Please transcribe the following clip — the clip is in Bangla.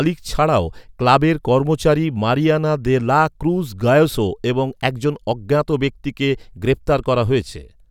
মালিক ছাড়াও, ক্লাবের কর্মচারী Mariana de la Cruz Gayoso এবং একজন অজ্ঞাত ব্যক্তিকে গ্রেপ্তার করা হয়েছে।